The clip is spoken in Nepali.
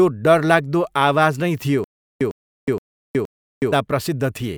डरलाग्दो आवाज नै थियो प्रसिद्ध थिए।